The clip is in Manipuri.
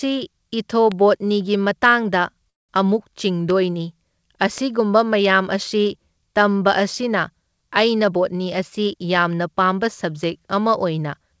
ꯏꯊꯣꯕꯣꯠꯅꯤꯒꯤ ꯃꯇꯥꯡꯗ ꯑꯃꯨꯛ ꯆꯤꯡꯗꯣꯏꯅꯤ, ꯑꯁꯤꯒꯨꯝꯕ ꯃꯌꯥꯝ ꯑꯁꯤ ꯇꯝꯕ ꯑꯁꯤꯅ ꯑꯩꯅ ꯕꯣꯠꯅꯤ ꯑꯁꯤ ꯌꯥꯝꯅ ꯄꯥꯝꯕ ꯁꯕꯖꯦꯛ ꯑꯃ ꯑꯤꯢꯅ